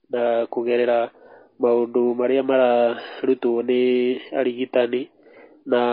na kũgerera maũndũ marĩa mararutwo nĩ arutani, na